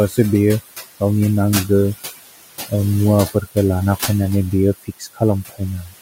सेमुअ वेर्गलन पैनन् नि बेअ फिक्स् कलोम् पैनन्।